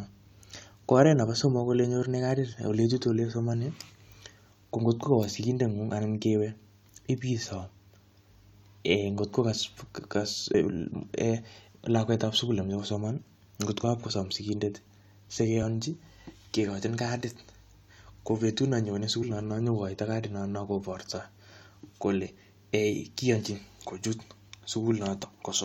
ko oret nebo somok oleinyorune cadit oleichute oleisomone, ko ngot kowo sigindengung anan kewe ip isom [um]ngot ko ka lakwetab sukul nemoche kosomn ii, ngotko kapkosom sigindet ii sikeyonchi, kikochin cadit ko betut nanyone sukulinotno nyokokoito cadinotno kobortoi kole um kiyonchin kochut sukulit notok